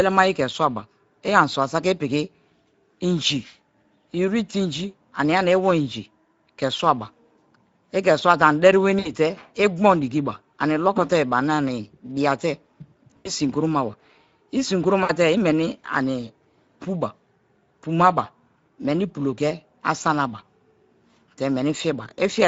belemaye ke̱ swaba. Iyani swa̱ saki i piki inji irite inji ania-nia iwo inji ke̱ swaba. I ke̱ swate ani deri wenite igbon dikiba, ani lokote-e ane̱ ani biate̱ sin kuroma ba i̱ si̱n kuro miate i̱ meni ani puba pumaba meni pulo ke̱ asanaba te̱ meni fiba ifiye